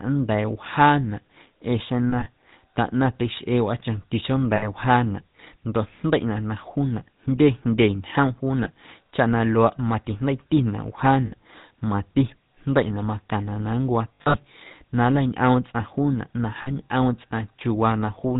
nnda̱a̱ wjaanaꞌ ee xeⁿ na taꞌnaⁿ teixꞌee wꞌaachom tixonda̱a̱ wjaanaꞌ ndoꞌ jndeiꞌnaꞌ na juunaꞌ jndye jndye ñjom juunaꞌ chaꞌ na luaaꞌ matijndeiꞌtinaꞌ wjaanaꞌ mati jndeiꞌnaꞌ na macaⁿnaꞌ na nncwaa tsei na nleiñꞌoom tsꞌaⁿ juunaꞌ na jañꞌoom tsꞌaⁿ chiuuwaa na juunaꞌ